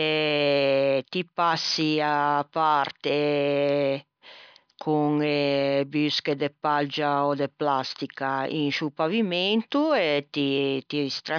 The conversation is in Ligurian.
e ti passi a parte con e busche de paggia ò de plastica in sciô pavimento e ti